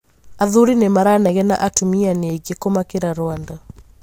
athuri nĩmaranegena atumia nĩaingĩ kumakĩra Rwanda